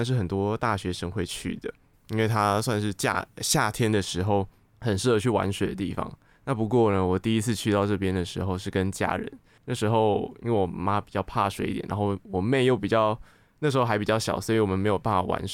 是很多大学生会去的，因为它算是夏夏天的时候很适合去玩水的地方。那不过呢，我第一次去到这边的时候是跟家人，那时候因为我妈比较怕水一点，然后我妹又比较。那时候还比较小，所以我们没有办法玩